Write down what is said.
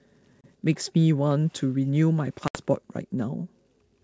makes me want to renew my passport right now